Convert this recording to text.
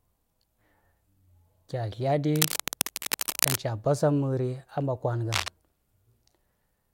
ta gyagi tacha basam hamma kam